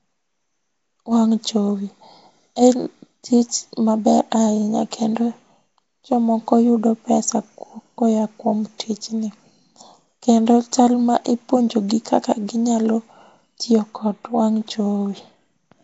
wang jowi. En tich maber ahinya kendo jomoko yudo pesa koya kuom tijni kendo chal ma ipuonjo gi kaka ginyalo tiyo kod wang jowi.